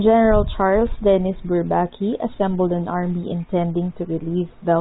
General Charles Denis Bourbaki assembled an army intending to relieve